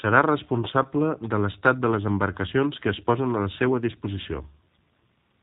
Serà responsable de l'estat les embarcacions que es posen a la seua disposició.